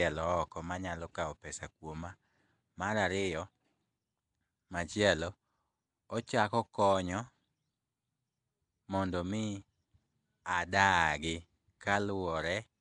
oko manyalo kao pesa kuoma. Mar ariyo, machielo, ochako okonyo mondo mii adagi kaluwore